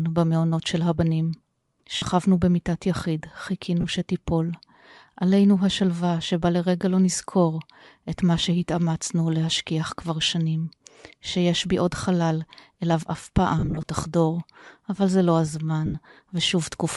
במעונות של הבנים. שכבנו במיטת יחיד, חיכינו שתיפול. עלינו השלווה שבה לרגע לא נזכור את מה שהתאמצנו להשכיח כבר שנים. שיש בי עוד חלל, אליו אף פעם לא תחדור, אבל זה לא הזמן, ושוב תקופת